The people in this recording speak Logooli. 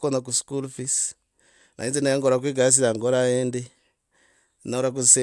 konyo ku school fees. neinzi nekorako egasi yangoia endi nyorako dzisendi